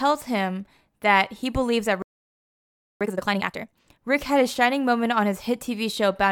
tells him that he believes that Rick is a declining actor. Rick had his shining moment on his hit TV show Bounty